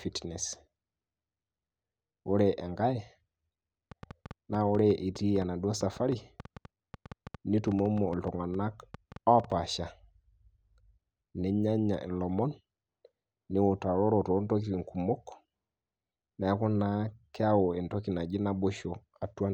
fitness ore enake, naa ore itii enaduo safari nitumomo ltunganak opaasha, ninyanya ilomon, niutaroror too ntokitin kumok, neaku naa keyau entoki naji naoboshoo atua